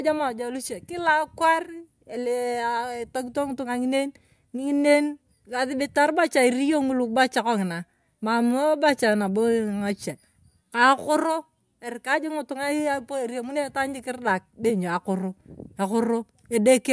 moja moja luche kila akwaar eelii etokito ng'itu ng'a ng'inen. ng'inen losibitan bocha iriyo ngulu bocha kong'ina mam bocha nabo ng'achie ka akoro erika jik ngitung'a epuenyurio jik itaan kiridak be ny'o akoro. edeke